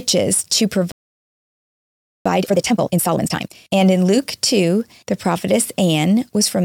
riches to provide for the temple in Solomon's time. And in Luke 2, the prophetess Anne was from